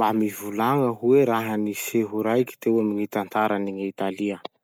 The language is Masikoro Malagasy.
Mba mivolagna hoe raha-niseho raiky teo amy gny tantaran'i gn'Italia?